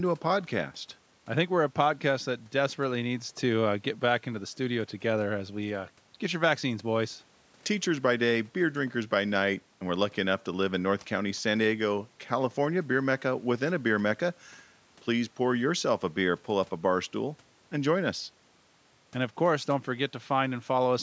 a podcast. I think we're a podcast that desperately needs to uh, get back into the studio together as we uh, get your vaccines, boys. Teachers by day, beer drinkers by night, and we're lucky enough to live in North County, San Diego, California, beer mecca within a beer mecca, please pour yourself a beer, pull up a bar stool, and join us. And of course, don't forget to find and follow us